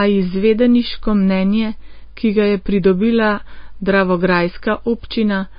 A izvedeniško mnenje, ki ga je pridobila dravograjska občina,